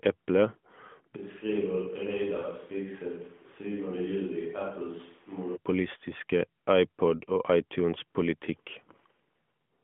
eple» beskriver Reidar Spigseth 7. juli Apples monopolistiske iPod- og iTunes-politikk.